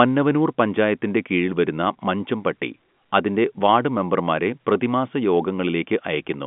മന്നവനൂർ പഞ്ചായത്തിൻ്റെ കീഴിൽ വരുന്ന മൻജംപട്ടി, അതിൻ്റെ വാർഡ് മെമ്പർമാരെ പ്രതിമാസ യോഗങ്ങളിലേക്ക് അയക്കുന്നു.